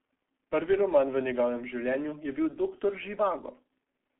Prvi roman v njegovem življenju je bil Doktor Živago.